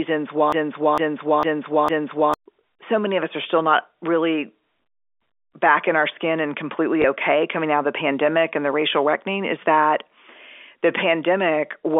reasons why so many of us are still not really back in our skin and completely okay coming out of the pandemic and the racial reckoning is that the pandemic